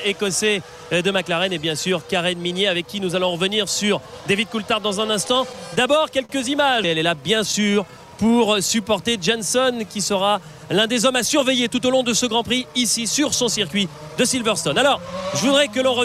écossais euh, de McLaren et bien sûr Karen Minier avec qui nous allons revenir sur David Coulthard dans un instant. D'abord, quelques images. Elle est là, bien sûr, pour supporter Jensen qui sera l'un des hommes à surveiller tout au long de ce Grand Prix ici sur son circuit de Silverstone. Alors, je voudrais que l'on